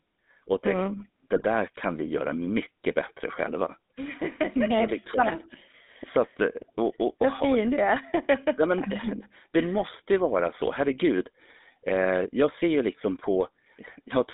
och tänkt mm. det där kan vi göra mycket bättre själva. Exakt. Så att, eh, och, och, Vad fin du är. ja, men, det måste ju vara så. Herregud. Eh, jag ser ju liksom på... Jag har